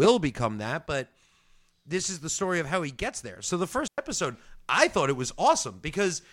will become that, but this is the story of how he gets there. So the first episode, I thought it was awesome because